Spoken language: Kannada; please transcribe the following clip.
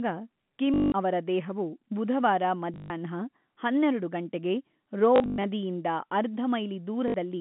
ಕಿಮ್ ಅವರ ದೇಹವು ಬುಧವಾರ ಮಧ್ಯಾಹ್ನ ಹನ್ನೆರಡು ಗಂಟೆಗೆ ರೋಗ್ ನದಿಯಿಂದ ಅರ್ಧ ಮೈಲಿ ದೂರದಲ್ಲಿ